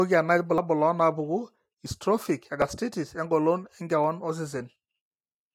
ena irbulabul onaapuku eatrophic egastiritis engolon enkewon osesen.